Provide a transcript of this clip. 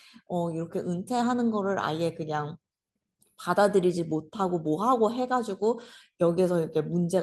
어 이렇게 은퇴하는 거를 아예 그냥 받아들이지 못하고 뭐하고 해가지고 여기에서 이렇게 문제가